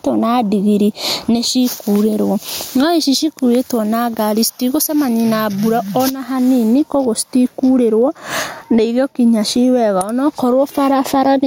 nĩ ndigiri, nĩ cikurĩrwo, no ici cikuĩtwo na ngari, citigũcemania na mbura ona hanini, koguo citikurĩrwo, na igũkinya ciwega onokorwo barabara